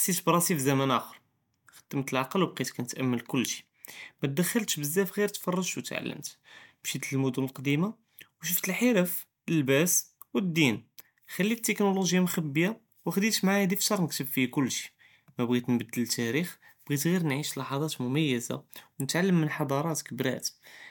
חסית ראסי בזמן אחר, חדמת לעקל, ו בבקת קנתאמל קולשי, מתחדלתש בזאף גר תפרחת ותעלמת, משית ללמדין לקדימה ושפת אלחרף וללבאס ו אלדין, חלית טכנולוגיה מוכביא ו חדית פידי פשר נכתוב פיה קולשי, מבג'ית נבדל תאריח בג'ית גר נעיש ללחת ממיزة, ונתעלם מאלח'דראת כבארת